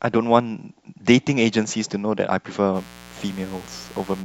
I don't want dating agencies to know that I prefer females over